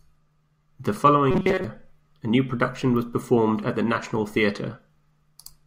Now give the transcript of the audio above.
The following year, a new production was performed at the National Theatre.